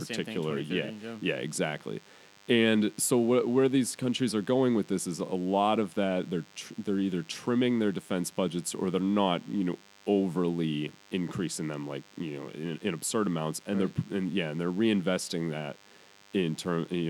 the particular. Same thing, yeah, yeah, yeah, exactly. And so wh- where these countries are going with this is a lot of that they're tr- they're either trimming their defense budgets or they're not, you know, overly increasing them like you know in, in absurd amounts, and right. they're and yeah, and they're reinvesting that in term you